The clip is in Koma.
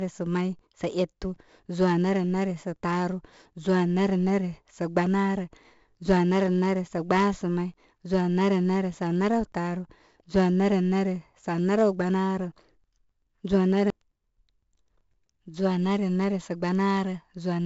samay sa etu, zūū naren are sa taaru, zūū narenare sa gbanarə, zūū a narenare sa gbasa may, zūū a narenare sa arawtaaru, zūū anarenare sa anarawgbanarə zūū anarenare sa gbanarə, zūū